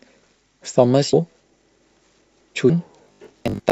Thomas Yeo Chu Seng and